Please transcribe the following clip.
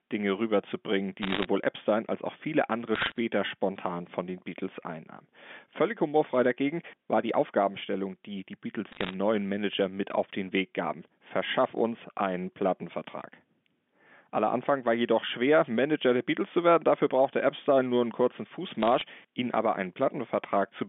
Dinge rüberzubringen, die sowohl Epstein als auch viele andere später spontan von den Beatles einnahmen. Völlig humorfrei dagegen war die Aufgabenstellung, die die Beatles ihrem neuen Manager mit auf den Weg gaben. Verschaff uns einen Plattenvertrag. Aller Anfang war jedoch schwer, Manager der Beatles zu werden. Dafür brauchte Epstein nur einen kurzen Fußmarsch. Ihn aber einen Plattenvertrag zu